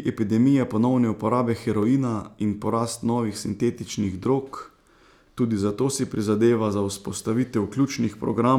epidemija ponovne uporabe heroina in porast novih sintetičnih drog, tudi zato si prizadeva za vzpostavitev ključnih programov,